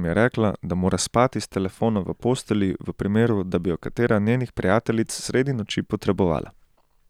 mi je rekla, da mora spati s telefonom v postelji, v primeru da bi jo katera njenih prijateljic sredi noči potrebovala.